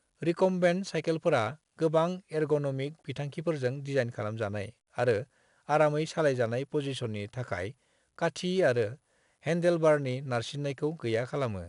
Recumbent सायखेलफोरा गोबां ergonomic बिथांखिफोरजों दिजाइन खालामजानाय आरो आरामै सालायजानाय पजिसननि थाखाय काठी आरो हेंदेलबारनि नारसिन्नायखौ गैया खालामो।